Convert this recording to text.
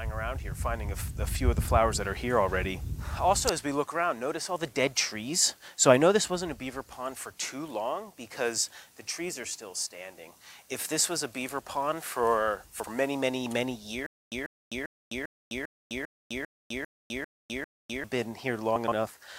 around here, finding a, a few of the flowers that are here already. Also, as we look around, notice all the dead trees. So I know this wasn't a beaver pond for too long because the trees are still standing. If this was a beaver pond for, for many, many, many years, have been here long enough